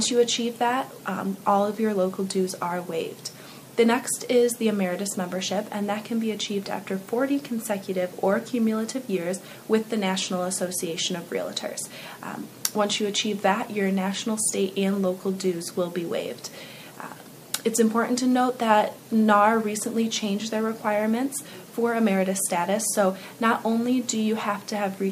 you achieve that, um, all of your local dues are waived. The next is the emeritus membership, and that can be achieved after 40 consecutive or cumulative years with the National Association of Realtors. Um, once you achieve that, your national, state, and local dues will be waived. Uh, it's important to note that NAR recently changed their requirements for emeritus status. So not only do you have to have